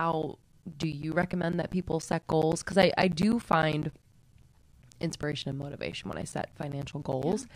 How do you recommend that people set goals? Because I I do find inspiration and motivation when I set financial goals, yeah.